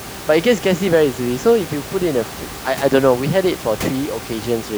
but it gets gassy very easily so if you put in the fridge I don't know we have it for three occasions